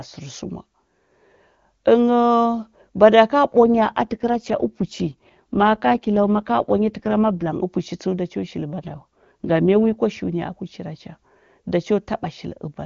sɚr sɚma ɚnghɚu daga ka ɓwanya atɚ kɚra cha upuchi, maa aka hakila wa maka ɓwanya tɚ kɚra mabɚlang upuchi tsɚ’u da sho shili aba ndawa ngam mpya? Wi kwa shilini ku chira cha, da cho taɗa shili ɚbanda